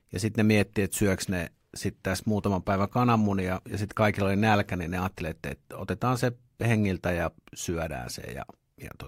Ja sitten ne miettii, että syöks ne sitten tässä muutaman päivän kananmunia ja sitten kaikilla oli nälkä, niin ne ajatteli, että, että otetaan se hengiltä ja syödään se. Ja, ja